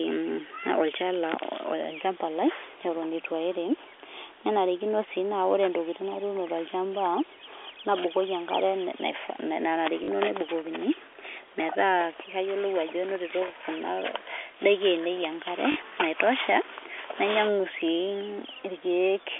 olchala olchamba lai eton etu airem, nenarikino si na ore ntokitin natuno tolchamba nabukoki enkare nanarikino nebukokini, meeta kayiolou ajo enotitoto kuna daiki ainei enkare naitosha, nainyiangu si ilkek